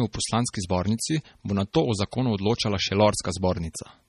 v poslanski zbornici bo nato o zakonu odločala še lordska zbornica.